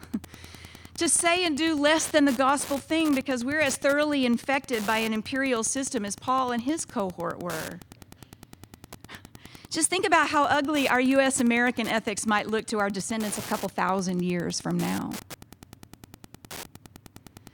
to say and do less than the gospel thing because we're as thoroughly infected by an imperial system as Paul and his cohort were. Just think about how ugly our US American ethics might look to our descendants a couple thousand years from now.